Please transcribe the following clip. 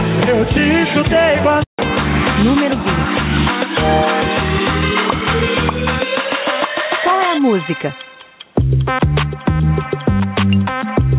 Eu te chutei Número 20 Qual é a música?